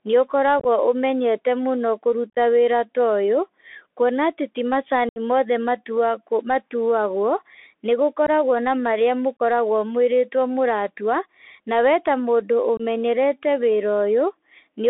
nĩ ũkoragwo ũmenyete mũno kũruta wĩra ũyũ. Kwona atĩ ti macani mothe matuagwo, nĩ gũkoragwo na marĩa mũkoragwo mwĩrĩtwo mũratua. Na we ta mũndũ ũmenyerete wĩra ũyũ nĩ